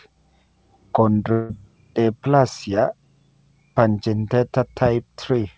chondrodysplasia punctata type 3?